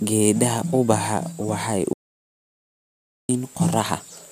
Geedaha ubaxa waxay qorrax.